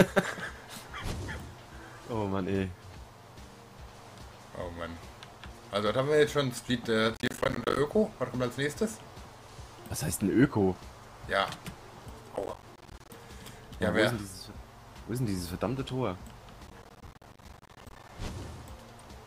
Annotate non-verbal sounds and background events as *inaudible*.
*laughs* oh Mann, ey. Oh Mann. Also, was haben wir jetzt schon Speed, der äh, Tierfreund und der Öko. Was kommt als nächstes? Was heißt ein Öko? Ja. Aua. Ja, ja wer? ist, dieses, wo ist denn dieses verdammte Tor?